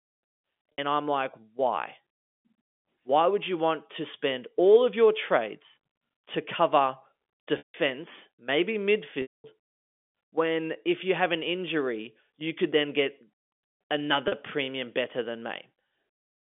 And I'm like, why? Why would you want to spend all of your trades to cover defense, maybe midfield, when if you have an injury, you could then get another premium better than May?